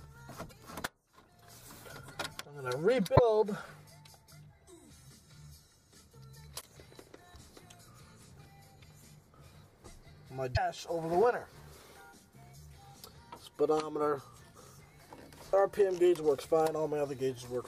gonna rebuild. My dash over the winter. Speedometer. RPM gauge works fine. All my other gauges work